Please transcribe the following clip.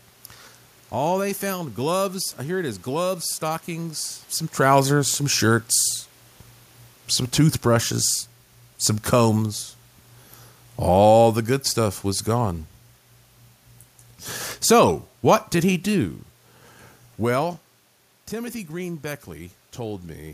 All they found gloves. Uh, here it is gloves, stockings, some trousers, some shirts, some toothbrushes, some combs, all the good stuff was gone. So, what did he do? Well, Timothy Green Beckley told me